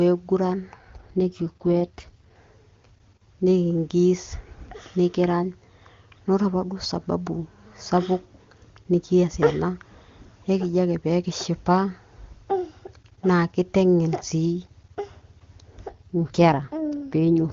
aiguran, nikikwet, nikingis nikirany. Naa ore apa duo sababu sapuk nikiasie ena naa ekijio ake pee kishipa naa kiteng`en sii nkera pee